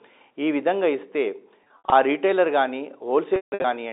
ఈ విధంగా ఇస్తే ఆ రీటైలర్ కానీ హోల్సేలర్ కానివ్వండి